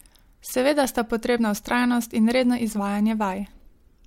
Seveda sta potrebna vztrajnost in redno izvajanje vaj.